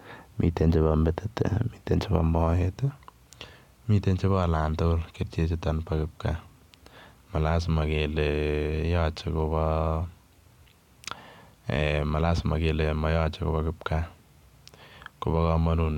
miten chebo metit ii miten chebo moet ii malazima kele yachei kobaa malazima kele yachei kobaa mayachei kobaa kipkaa kobaa kamanuut